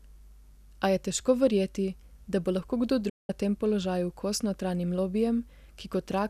A je težko verjeti, da bo lahko kdo na tem položaju kos notranjim lobijem, ki kot rak